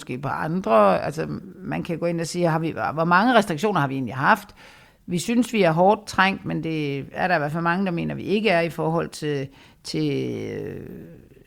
på andre. Altså, man kan gå ind og sige, har vi, hvor mange restriktioner har vi egentlig haft? Vi synes, vi er hårdt trængt, men det er der i hvert fald mange, der mener, vi ikke er i forhold til, til øh,